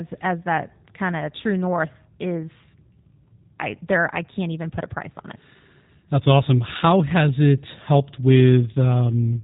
as that kind of true north is i there i can't even put a price on it that's awesome how has it helped with um,